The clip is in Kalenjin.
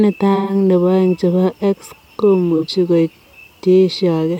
netai ak nepo oeng chepo X komuchii koek cheesio key.